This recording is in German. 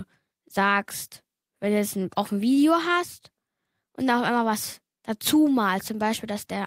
sagst, wenn du jetzt auch ein Video hast und auch immer was dazu malst. Zum Beispiel, dass der